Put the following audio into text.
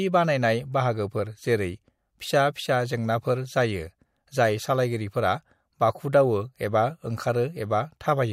बानायनाय बाहागोफोर जेरै फिसा-फिसा जेंनाफोर जायो जाय सालायगिरिफोरा बाखुदावो एबा ओंखारो एबा थाबायो।